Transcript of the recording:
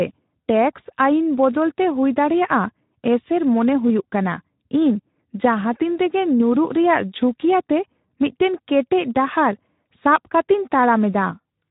Tax ᱟᱹᱭᱤᱱ ᱵᱚᱫᱚᱞᱨᱮ ᱦᱩᱭᱫᱟᱲᱮᱭᱟᱜ ᱮᱥᱮᱨ ᱢᱚᱱᱮ ᱦᱩᱭᱩᱜ ᱠᱟᱱᱟ ᱤᱧ ᱡᱟᱦᱟᱸ ᱛᱤᱱ ᱨᱮᱜᱮ ᱧᱩᱨᱩᱜ ᱨᱮᱭᱟᱜ ᱡᱷᱩᱸᱠᱤ ᱟᱛᱮ ᱢᱤᱫᱴᱟᱝ ᱠᱮᱴᱮᱡ ᱰᱟᱦᱟᱨ ᱥᱟᱵ ᱠᱟᱛᱤᱧ ᱛᱟᱲᱟᱢ ᱮᱫᱟ ᱾